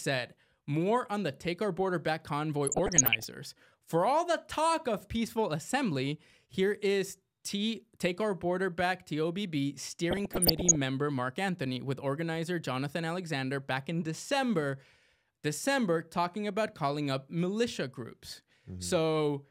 said more on the Take Our Border Back convoy organizers. For all the talk of peaceful assembly, here is T Take Our Border Back TOBB steering committee member Mark Anthony with organizer Jonathan Alexander back in December December talking about calling up militia groups. Mm-hmm. So